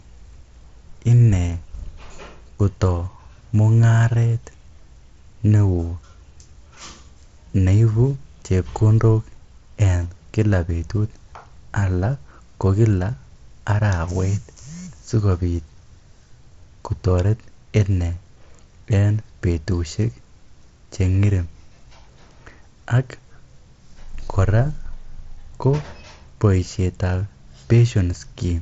inee kotoo mung'aret neo neibu chepkondok en kila betut al ko kila arawet sikobit kotoret inee en betushek che ngerem. Ak kora ko boisietab pension scheme